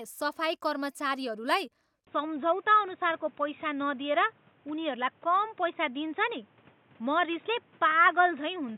सफाई कर्मचारीहरूलाई सम्झौताअनुसारको पैसा नदिएर उनीहरूलाई कम पैसा दिन्छ नि म रिसले पागलझैँ